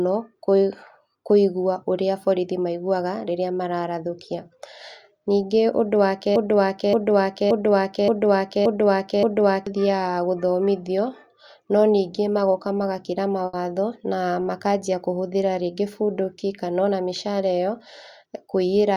kũĩg kũĩgua ũrĩa borithi maĩguaga rĩrĩa mararathũkia. Ningĩ ũndũ wa kerĩ mathiaga gũthomithio no ningĩ magoka magakĩra mawatho na makanjia kũhũthĩra rĩngĩ bunduki kana ona mishale ĩyo kũiyĩra